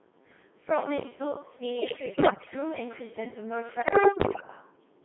Frog Leg Soup Spinach with Mushroom and Chrysanthemum Fried Garoupa